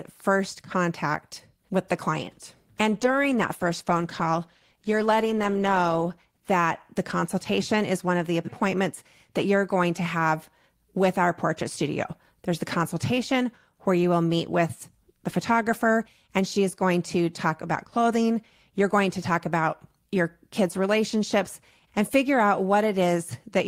first contact with the client. And during that first phone call, you're letting them know that the consultation is one of the appointments that you're going to have with our portrait studio. There's the consultation where you will meet with the photographer and she is going to talk about clothing. You're going to talk about your kids' relationships and figure out what it is that